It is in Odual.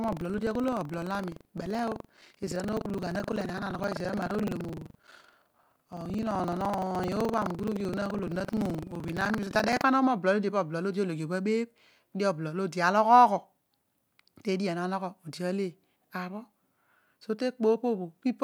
mooy ezira nokpulngha olaol enaan anogho ezira mo olom bho ozuga bho alogh oogho tedien odi ale pa abho ta kpo opo bho